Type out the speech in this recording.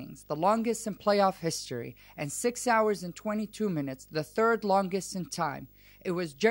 innings, the longest in playoff history, and 6 hours and 22 minutes, the third longest in time, it was